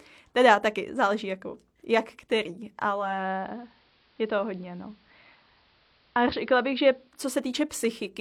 Teda taky záleží jako jak který, ale je to hodně, no. A řekla bych, že co se týče psychiky,